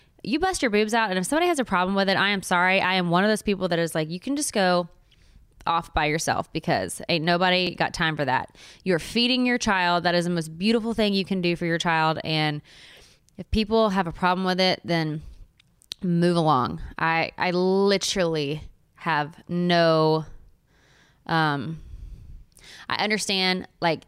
you bust your boobs out. And if somebody has a problem with it, I am sorry. I am one of those people that is like, you can just go off by yourself because ain't nobody got time for that. You're feeding your child. That is the most beautiful thing you can do for your child. And if people have a problem with it, then move along. I, I literally have no, um, I understand like